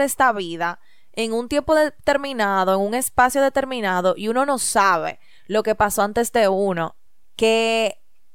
esta vida en un tiempo determinado, en un espacio determinado, y uno no sabe lo que pasó antes de uno, que